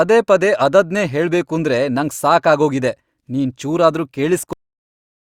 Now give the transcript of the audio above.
ಪದೇ ಪದೇ ಅದದ್ನೇ ಹೇಳ್ಬೇಕೂಂದ್ರೆ ನಂಗ್ ಸಾಕಾಗ್ಹೋಗಿದೆ. ನೀನ್ ಚೂರಾದ್ರೂ ಕೇಳಿಸ್ಕೊತಿದ್ಯೋ